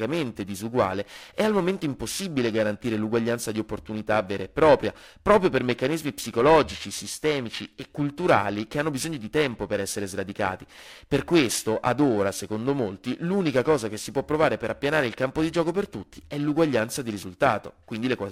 disuguale, è al momento impossibile garantire l'uguaglianza di opportunità vera e propria, proprio per meccanismi psicologici, sistemici e culturali che hanno bisogno di tempo per essere sradicati. Per questo, ad ora, secondo molti, l'unica cosa che si può provare per appianare il campo di gioco per tutti è l'uguaglianza di risultato, quindi le cose